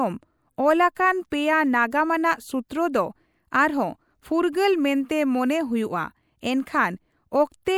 ᱚᱞ ᱟᱠᱟᱱ ᱯᱮᱭᱟ ᱱᱟᱜᱟᱢ ᱟᱱᱟᱜ ᱥᱩᱛᱨᱚ ᱫᱚ ᱟᱨᱦᱚᱸ ᱯᱷᱩᱨᱜᱟᱹᱞ ᱢᱮᱱᱛᱮ ᱢᱚᱱᱮ ᱦᱩᱭᱩᱜᱼᱟ, ᱮᱱᱠᱷᱟᱱ ᱚᱠᱛᱮ